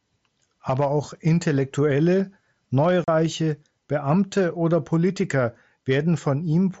Aber auch Intellektuelle, Neureiche, Beamte oder Politiker werden von ihm